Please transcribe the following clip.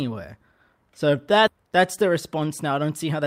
anywhere so that's that's the response now i don't see how